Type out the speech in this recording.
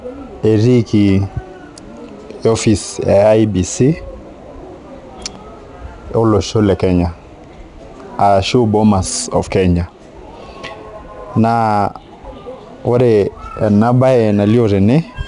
etiiki office e IEBC olosho le kenya ashu bomas of kenya naa ore ena baye nalio tene